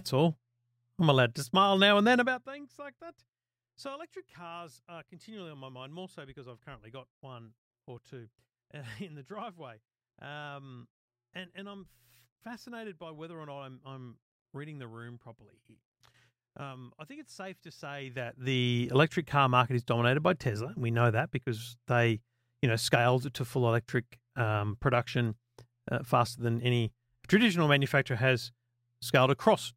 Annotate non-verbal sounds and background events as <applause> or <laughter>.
that's all. I'm allowed to smile now and then about things like that. So electric cars are continually on my mind, more so because I've currently got one or two uh, <laughs> in the driveway. Um, and and I'm f- fascinated by whether or not I'm I'm reading the room properly Um, I think it's safe to say that the electric car market is dominated by Tesla. We know that because they, you know, scaled to full electric um, production uh, faster than any traditional manufacturer has scaled across